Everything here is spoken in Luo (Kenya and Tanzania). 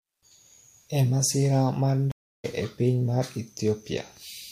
e masira mar e piny mar Ethiopia